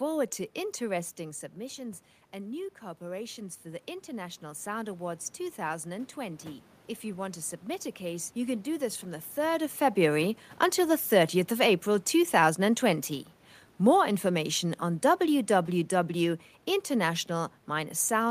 forward to interesting submissions and new cooperations for the International Sound Awards 2020. If you want to submit a case, you can do this from the 3rd of February until the 30th of April 2020. More information on www.international-sound-awards.com.